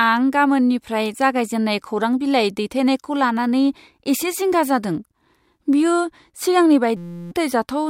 आं गामोननिफ्राय जागायजेन्नाय खौरांबिलाइ दैथायनायखौ लानानै एसे जिंगा जादों। बेयो सिगांनि बायदि फोथायजाथाव